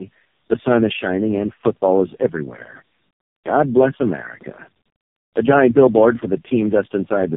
The sun is shining and football is everywhere. God bless America. A giant billboard for the team just inside the